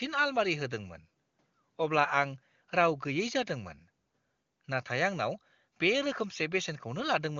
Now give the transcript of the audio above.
आलमारि होदोंमोन, अब्ला आं राव गैयै जादोंमोन, नाथाय आंनाव बे रोखोमसे बेसेनखौनो लादोंमोन